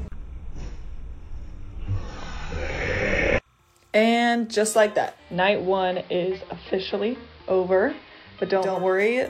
Oreos. And just like that, night one is officially over. But don't worry,